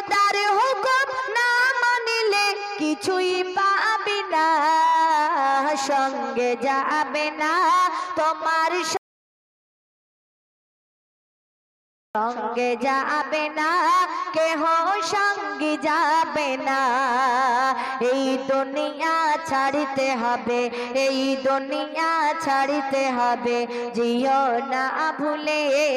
খোদার হুকুম না মানিলে কিছুই যাবে না তোমার সঙ্গে যাবে না কেহ সঙ্গে যাবে না এই দুনিয়া ছাড়িতে হবে এই দুনিয়া ছাড়িতে হবে জিও না ভুলে